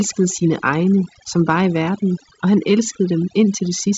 elsket sine egne, som var i verden, og han elskede dem ind til det sidste.